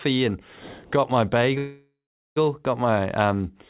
and got my bagel, got my um,